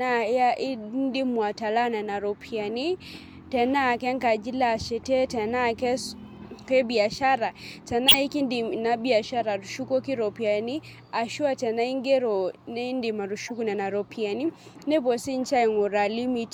iya indimu atalaa nena ropiyiani tenaa kenkaji ilo ashetie tenaa ke biashara tenaa ekindim ina biashara atushukoki iropiyiani ashua tenaa ingero nindim atushuku nena ropiyiani nepuo sinche aing'uraa limit